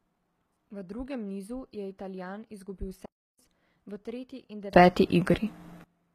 V drugem nizu je Italijan izgubil servis v tretji in deveti igri.